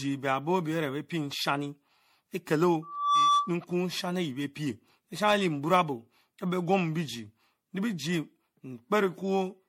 ebiabo ebie are beh pie nshani, Ekelo nka nehamis ehh reh beh pie, leshani erie mburabo eyie bekwoma bejie, mkperikwp